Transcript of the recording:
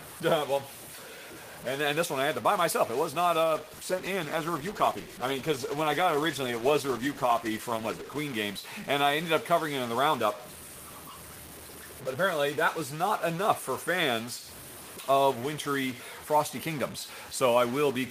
uh, well, and and this one I had to buy myself. It was not uh, sent in as a review copy. I mean, because when I got it originally, it was a review copy from, was it, Queen Games. And I ended up covering it in the roundup. But apparently, that was not enough for fans of Wintry Frosty Kingdoms. So I will be